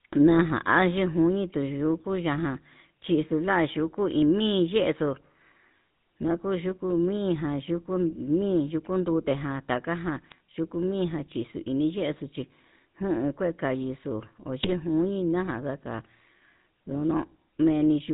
naján ahi yijuni tuyuku yukuyaján chixuu ya'a luku imi'í yexuu, nakuu yuku miján na yuku mi'í ndute ján takaján yuku miján xhixo iniyexu xuchi ján kue kai hixo'o oye njumi najan nda'a ono meni